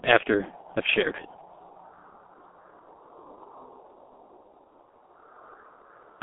after I've shared it.